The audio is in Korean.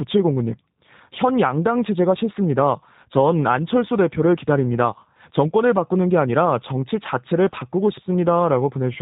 현 양당 체제가 싫습니다. 전 안철수 대표를 기다립니다. 정권을 바꾸는 게 아니라 정치 자체를 바꾸고 싶습니다. 라고